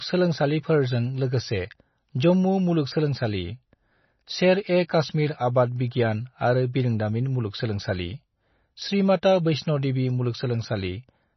मुलुगसोलोंसालिफोरजों लोगोसे जम्मू मुलुगसोलोंसालि, शेर-ए-कश्मीर आबाद बिगियान आरो बिरोंदारिमिन मुलुगसोलोंसालि, श्री माता वैष्णो देवी मुलुगसोलोंसालि,